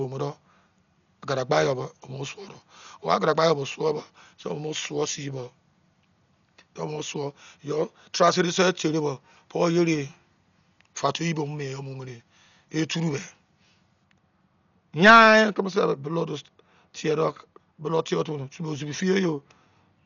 ke mu dou, agadagba yo ke wo mu suo do mene wo agadagba yo suo bo so wo mo suo sin bo yo suwa suo tero bo po yere ye fa tei ke wo mo mien yo mu mene ye turu wei yain keme se bulou te otu ozi feye o